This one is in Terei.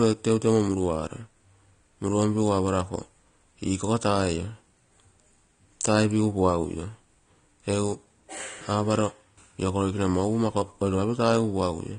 teutega muruom pigu aparo ako ikoga taio, taipugu puagui, egu aparo ioko loikene ama uma ako oiropapio. Taipigu puaguio.